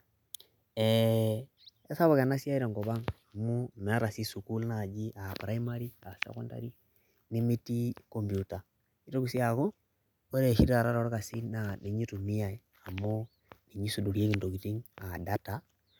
Ee kesapuk ena siai tenkop ang' amu meeta sii sukuul naaji a primary, a secondary, nemetii komputa. Nitoki sii aaku ore oshi taata torkasin naa ninye itumiai amu ninye isudorieki ntokitin aa data,